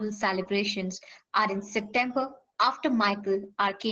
celebrations are in September, after Michael Archangel.